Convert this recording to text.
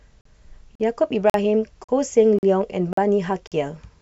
Yaacob Ibrahim Koh Seng Leong and Bani Haykal